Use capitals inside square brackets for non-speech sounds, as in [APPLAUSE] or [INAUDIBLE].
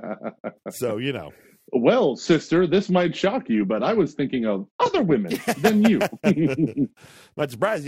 so you know. Well, sister, this might shock you, but I was thinking of other women than you. [LAUGHS] might surprise